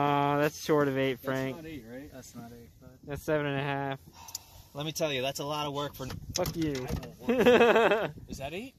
No, that's short of eight, Frank. That's not eight, right? That's not eight. Bud. That's seven and a half. Let me tell you, that's a lot of work for Fuck you. Is that eight?